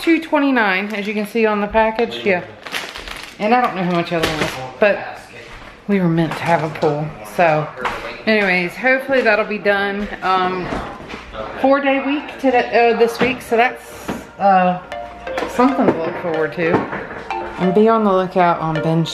2.29, as you can see on the package. Yeah. And I don't know how much other one was, but we were meant to have a pool, so anyways hopefully that'll be done um, four day week today uh, this week so that's uh, something to look forward to and be on the lookout on Ben's